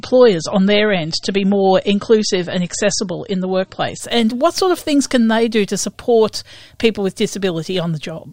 employers on their end to be more inclusive and accessible in the workplace? And what sort of things can they do to support people with disability on the job?